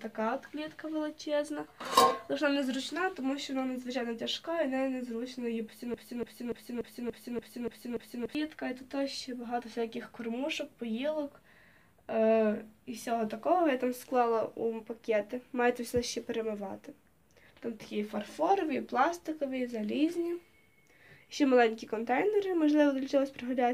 така клітка величезна. Вона незручна, тому що вона надзвичайно тяжка і нею незручно її постійно клітка, і тут ще багато всяких кормушок, поїлок е, і всього такого. Я там склала у пакети. Маєте все ще перемивати. Там такі фарфорові, пластикові, залізні. Ще маленькі контейнери, можливо, для чогось пригодяться,